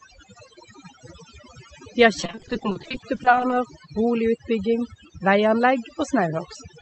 De har kjempet mot hytteplaner, boligutbygging, veianlegg og snauhugst.